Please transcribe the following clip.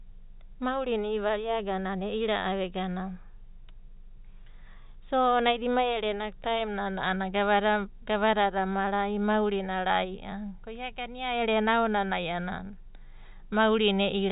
maurina ia agana a'ana e'ira'a eganava. Naida emai erena taem nanai a'ana gavada gavadada mara'i, maurina rai'a, ko ia agana ia erena aonanai a'ana maurina